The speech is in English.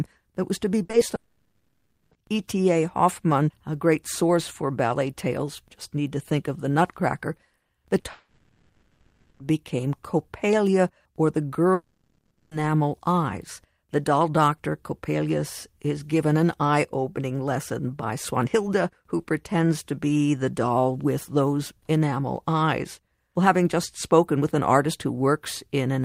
that was to be based E.T.A. Hoffmann, a great source for ballet tales. Just need to think of the Nutcracker. The title became Coppelia, or The Girl Enamel Eyes. The doll doctor Coppelius is given an eye opening lesson by Swanilda, who pretends to be the doll with those enamel eyes. Well, having just spoken with an artist who works in